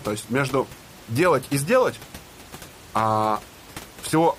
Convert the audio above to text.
то есть между делать и сделать а, всего